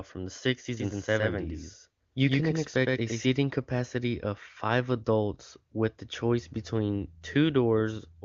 from the 60s and 70s. You can expect a seating capacity of five adults with the choice between two doors